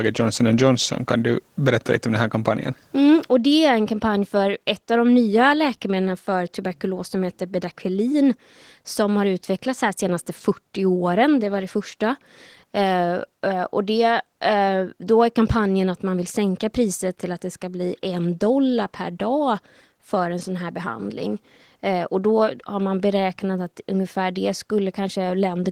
Johnson Johnson. Kan du berätta lite om den här kampanjen? Mm, och det är en kampanj för ett av de nya läkemedlen för tuberkulos som heter Bedaquiline som har utvecklats här de senaste 40 åren. Det var det första. Uh, och det, uh, då är kampanjen att man vill sänka priset till att det ska bli en dollar per dag för en sån här behandling. Eh, och då har man beräknat att ungefär det skulle kanske länder